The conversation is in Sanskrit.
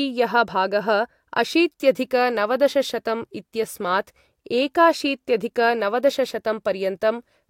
भागः अशीत्यधिक नवदशशतं इत्यस्मात् एकाशीत्यधिक नवदशशतं पर्यन्तं